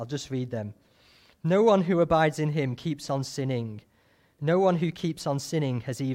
I'll just read them. No one who abides in him keeps on sinning. No one who keeps on sinning has